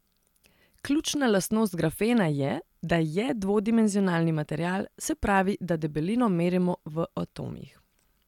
Ključna lastnost grafena je, da je dvodimenzionalni material, se pravi, da debelino merimo v atomih.